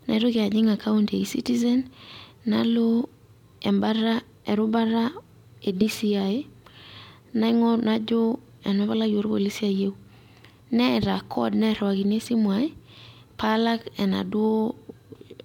,naitoki ajing account e ecitizen nalo em`bata erubata ecs)(DCI nain`go najo ena palai oorpolisi ayieu ,neeta code nairiwakini esimu ai paalak enaduoo